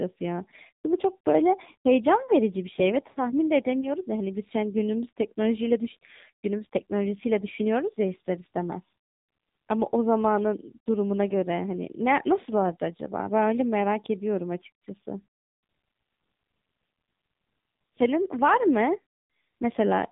ya. Bu çok böyle heyecan verici bir şey ve tahmin de edemiyoruz ya. Hani biz şu an günümüz teknolojiyle düş günümüz teknolojisiyle düşünüyoruz ya ister istemez. Ama o zamanın durumuna göre hani ne nasıllardı acaba? Ben öyle merak ediyorum açıkçası. Senin var mı mesela